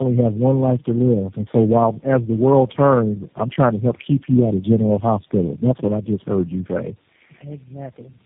only have one life to live. And so, while as the world turns, I'm trying to help keep you out of General Hospital. That's what I just heard you say. Exactly.